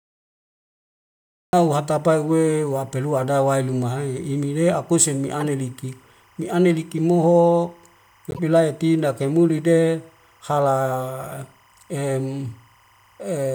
nau hatapae uwe wa pelu ada wae luma hi ime re akuse me ane liki me ane liki moho yepelae ti ndakemule de hala em e